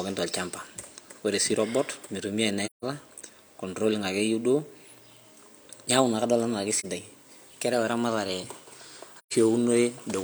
pookin tolchampa oreee sii robot meitumia naa eilata controling ake eyiu duo nau inkaitubulu naa kesidai kerew eramatare ashu eunore